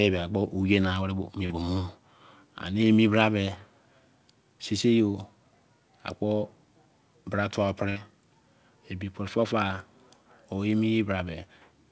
buro ene mi bra beh, sisi yo akpk bra fua opere, oyi- fare